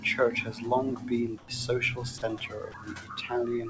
church has long been social centre of the Italian-Canadian